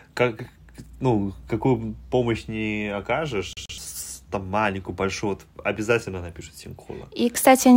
как, ну, какую помощь не окажешь, там маленькую, большую, вот обязательно напишут синкула. И, кстати, они